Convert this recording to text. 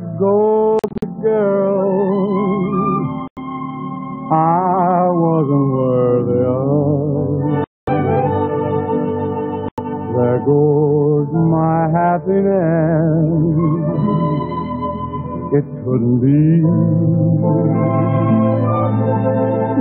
goes the girl I wasn't worthy of. There goes my happiness. It couldn't be.